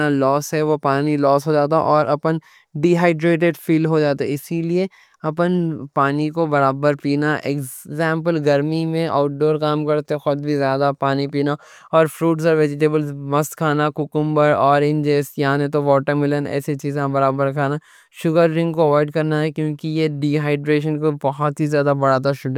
لوس ہے وہ پانی لوس ہو جاتا اور اپن ڈی ہائیڈریٹڈ فیل ہوتا۔ اسی لیے اپن پانی کو برابر پینا؛ ایگزامپل، گرمی میں آؤٹ ڈور کام کرتے خود بھی زیادہ پانی پینا، اور فروٹس اور ویجیٹیبلز مست کھانا۔ ککمبر اور اورنجز، یعنی واٹر میلن، ایسی چیزیں برابر کھانا۔ شوگر ڈرنک کو اوائڈ کرنا ہے کیونکہ یہ ڈی ہائیڈریشن کو بہت زیادہ